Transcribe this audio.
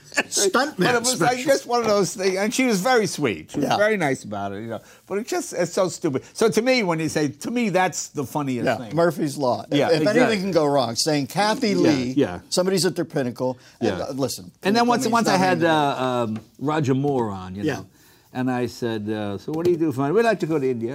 stuntman. But it was special. like just one of those things, and she was very sweet. She was very nice about it, you know. But it just it's so stupid. So to me, when you say to me, that's the funniest yeah, thing. Murphy's Law. Yeah, if, if exactly. anything can go wrong, saying Kathie Lee, yeah, somebody's at their pinnacle. Yeah, and, uh, listen. And then once once I had uh, um, Roger Moore on, you yeah. know, and I said, uh, so what do you do for fun? We'd like to go to India.